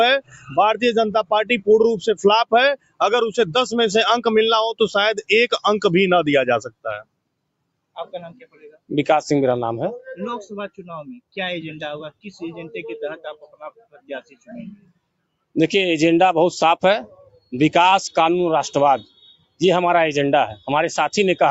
है भारतीय जनता पार्टी पूर्ण रूप से फ्लाप है अगर उसे दस में से अंक मिलना हो तो शायद एक अंक भी ना दिया जा सकता है आपका नाम क्या पड़ेगा विकास सिंह मेरा नाम है लोकसभा चुनाव में क्या एजेंडा होगा किस एजेंडे के तहत आप अपना प्रत्याशी चुनेंगे देखिए एजेंडा बहुत साफ है विकास कानून राष्ट्रवाद ये हमारा एजेंडा है हमारे साथी ने कहा